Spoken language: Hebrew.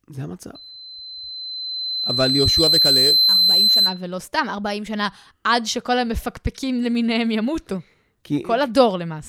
זה המצב. אבל יהושע וכלב... 40 שנה ולא סתם, 40 שנה עד שכל המפקפקים למיניהם ימותו. כי כל הדור למעשה.